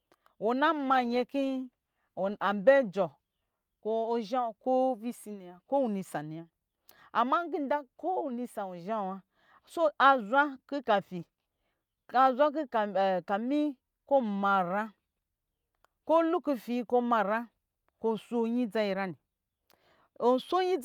wɔ na ma nyɛ kɔ abɛ ɔɔɔ kɔ wɔ shawɔ kovisi nɛwa kowinisa nɛ wa ama nkɔ nda kowini isa wɔnzhawɔ wa so azwɔ kɔ kafi kami kɔ ɔnmanyra ko lukufikɔ s manyra sho nyi dza nyra nɛ ɔsho nyi